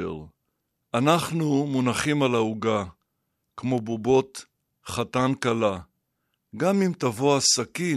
אנחנו מונחים על העוגה, כמו בובות חתן כלה. גם אם תבוא הסכין,